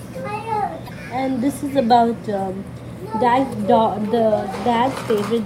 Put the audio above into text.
and this is about. Um, Dad's dog, the dad's favorite